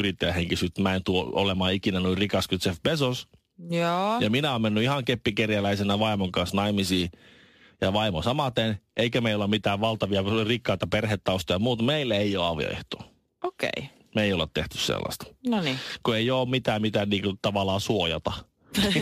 yrittäjähenkisyyttä, mä en tuo olemaan ikinä noin rikas kuin Jeff Bezos. Joo. Ja minä olen mennyt ihan keppikerjäläisenä vaimon kanssa naimisiin ja vaimo samaten, eikä meillä ole mitään valtavia rikkaita perhetaustoja ja muuta. Meille ei ole avioehtoa. Okei. Okay. Me ei olla tehty sellaista. No niin. Kun ei ole mitään, mitään niinku tavallaan suojata.